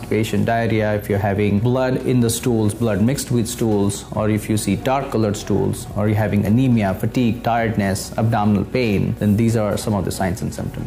constipation, diarrhea, if you're having blood in the stools, blood mixed with stools, or if you see dark colored stools, or you're having anemia, fatigue, tiredness, abdominal pain, then these are some of the signs and symptoms.